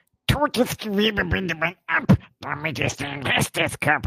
Totes Gewebe bindet man ab, damit es den Rest der Körpers